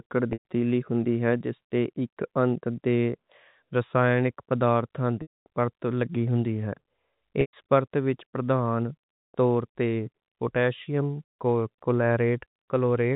لکڑی دی تیلی ہوندی ہے جس تے اک انتھ دے رسائنک مواداں پرت لگی ہوندی ہے۔ پرت وچ پردان تور تے پوٹاشیم کلوریٹ،